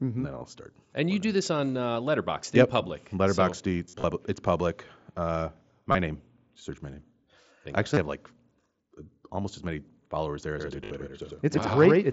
Mm-hmm. And then I'll start. And you do this on uh, Letterboxd yep. public. Letterboxd, so. it's, pub- it's public. Uh, my name, search my name. Thank I actually you. have like uh, almost as many followers there as I do Twitter. So it's wow. a great, it's